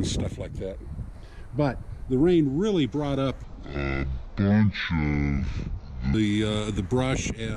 and stuff like that but the rain really brought up a bunch of the uh, the brush